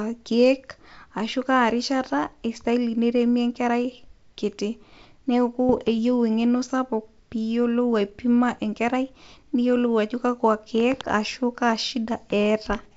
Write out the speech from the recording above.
keek arashu kaa rishata istahili neremi enkerai kiti. Neaku eyieu ajo kakwa keek naa kashida etaa